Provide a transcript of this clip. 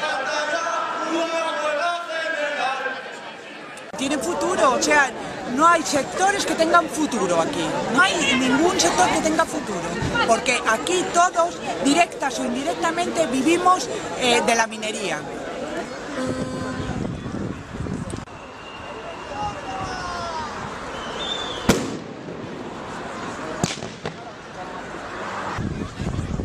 tienen futuro, o sea, no hay sectores que tengan futuro aquí, hay ningún sector que tenga futuro, porque aquí todos, directas o indirectamente, vivimos eh, de la minería.